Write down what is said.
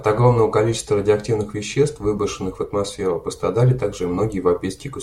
огромного количества радиоактивных веществ, выброшенных в атмосферу, пострадали также и многие европейские